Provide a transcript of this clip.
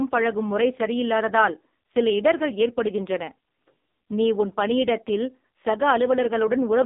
பழகும் முறை சரியில்லாத்தால் சில இடர்கள் ஏற்படுகின்றன. நீ உன் பணியிடத்தில் சக அலுவலர்களுடன்